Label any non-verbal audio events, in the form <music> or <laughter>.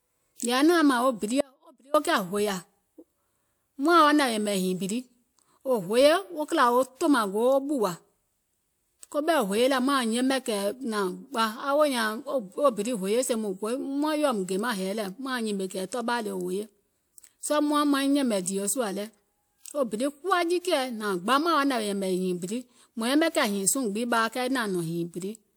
yɛ̀ì nɔŋ yaȧ wo biliɔ̀, wo kiȧ hòyȧ, maȧŋ wa nȧwèè yɛ̀mɛ̀ hììŋ bili, wò hoye e kìlȧ wo tòmȧŋ goo wo ɓùwȧ, koɓɛ̀i hoye lɛ̀ maȧŋ yɛmɛ̀ kɛ̀ nȧȧŋ gbȧ aŋ naȧŋ woò nyȧȧŋ <unintelligible> bili hoye maȧŋ nyìmè kɛ̀ tɔɔɓaa le bili hoye, sɔɔ̀ muȧŋ maiŋ yɛ̀mɛ̀ dìòsùȧ lɛ, wo bili kuwa jiikɛ̀ɛ, nȧȧŋ gbȧŋ maȧŋ wa nȧwèè yɛ̀mɛ̀ hììŋ bili, mùŋ yɛmɛ̀ kiȧ hììŋ suùùŋ kɛɛ naȧŋ nɔ̀ŋ hììŋ bili,